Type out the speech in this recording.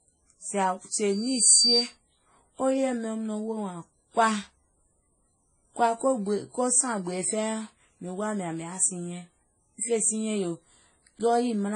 sèè nìì sie, wo yèye miɔ̀ŋ nɔŋ woò wààŋ kɔ̀à, kɔ̀à ko sààŋ gbèè fɛi, mìŋ woà mìàŋ mìŋ yaà siinyɛŋ, fè siinyɛŋ yòò, ɗɔɔ yii manaŋ